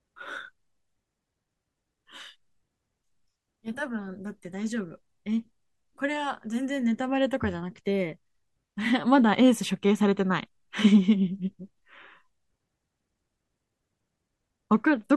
いや、多分、だって大丈夫。え、これは全然ネタバレとかじゃなくて、まだエース処刑されてない。わかる、ど